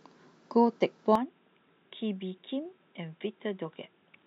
Goh Teck Phuan Kee Bee Khim and Victor Doggett